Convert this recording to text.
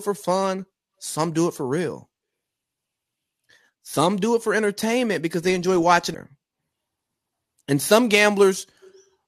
it for fun, some do it for real. Some do it for entertainment because they enjoy watching here. And some gamblers